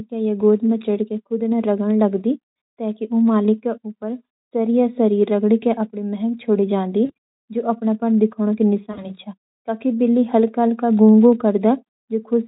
या गोद मँ चढ़िके खुद न रगड़णा लगन। तैंकी उ मालिक के ऊपर अपन सिर या शरीर रगड़कि अपन महक छोड़ी जांदी, जो अपनापन दिखौण का निशानी च। कखि बिल्ली हल्का-हल्का गूं-गूं (purr) करदा, जो खुशी